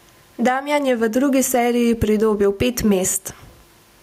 Damjan je v drugi seriji pridobil pet mest.